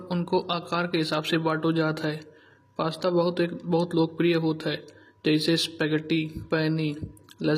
उनको आकार के हिसाब से बाँटा जाता है। पास्ता बहुत एक बहुत लोकप्रिय होता है जैसे स्पघेटी, पैनी,